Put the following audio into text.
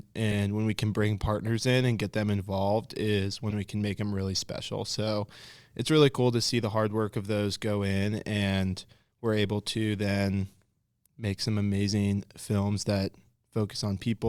and when we can bring partners in and get them involved is when we can make them really special so it's really cool to see the hard work of those go in and we're able to then make some amazing films that focus on people